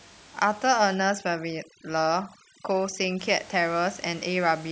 Arthur Ernest Koh Seng Kiat Terence and A Ramli